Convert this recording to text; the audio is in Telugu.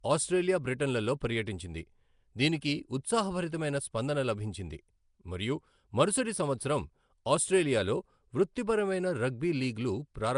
ఆస్ట్రేలియా, బ్రిటన్లలో పర్యటించింది, దినికి ఉత్సాహభరితమైన స్పందన లభించింది మరియు మరుసటి సంవత్సరం ఆస్ట్రేలియాలో వృత్తిపరమైన రగ్బీ లీగ్లు